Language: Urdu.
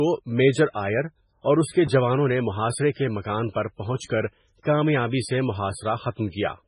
کو میجر آئیر اور اس کے جوانوں نے محاصرے کے مکان پر پہنچ کر کامیابی سے محاصرہ ختم کیا۔